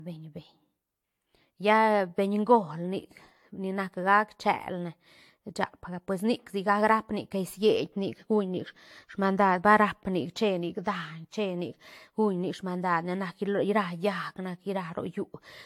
beñ beñ lla beiñ göl nic ni nac gaac cheëlne shaap ga pues nic sigac rap nic que siet nic guñ nic smaanda va rap nic che nic daiñ che nic guñ nic shamdad ne nac ria llaäc nac ria ro yu